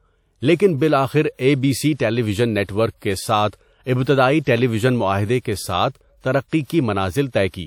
لیکن بالآخر A B C television network کے ساتھ ابتدائی ٹیلی ویژن معاہدہ کے ساتھ ترقی کی منازل طے کی۔